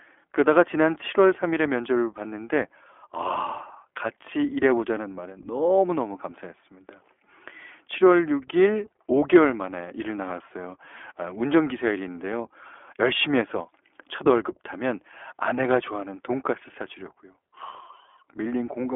그러다가 지난 7월 3일에 면접을 봤는데, 아, 같이 일해보자는 말에 너무너무 감사했습니다. 7월 6일 5개월 만에 일을 나갔어요. 아, 운전기사 일인데요. 열심히 해서 첫 월급 타면 아내가 좋아하는 돈가스 사주려고요. 밀린